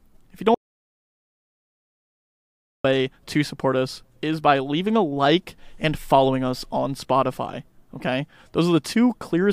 if you don't way to support us is by leaving a like and following us on Spotify. Okay? Those are the two clearest